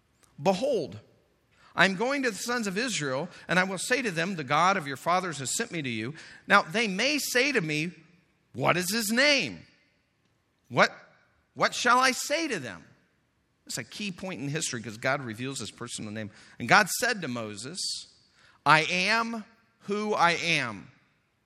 Behold, I'm going to the sons of Israel, and I will say to them, The God of your fathers has sent me to you. Now they may say to me, What is his name? What, what shall I say to them? It's a key point in history because God reveals his personal name. And God said to Moses, I am who I am.